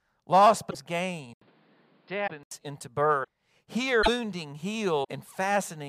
Loss becomes gain, death opens into birth. Here, wounding heals, and fastening